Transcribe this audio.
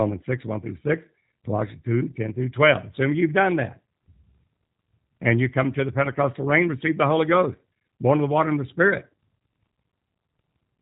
Romans 6 1 through 6, Colossians 2 10 through 12. Assume you've done that. And you come to the Pentecostal rain, receive the Holy Ghost born of the water and the Spirit,